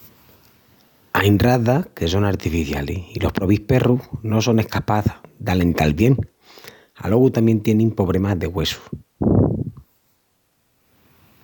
Ain razas que son artificialis i los probis perrus no son escapás d’alental bien. Alogu tamién tienin pobremas de güessus.